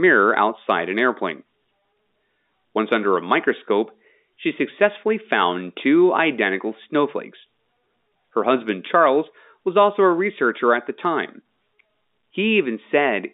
mirror outside an airplane. Once under a microscope, she successfully found two identical snowflakes. Her husband, Charles, was also a researcher at the time. He even said,